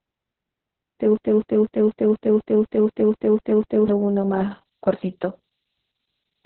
estoy buscando uno más cortito. Ah, mira este. Hay ojos, Mary, que